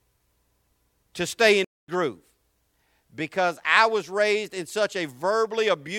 to stay in groove because I was raised in such a verbally abusive